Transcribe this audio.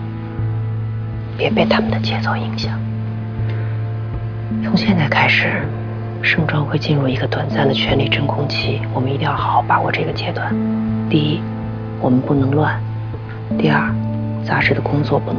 别被他们的节奏影响。从现在开始，盛装会进入一个短暂的权力真空期，我们一定要好好把握这个阶段。第一，我们不能乱；第二，杂志的工作不